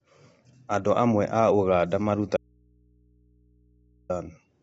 Andũ amwe a ũganda marutagĩra Sudan